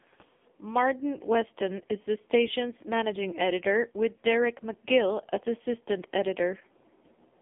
Martyn Weston is the station's managing editor with Derek McGill as assistant editor.